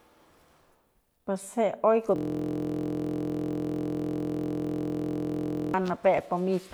Pues je'e oy ko'o awanëp je'epë mich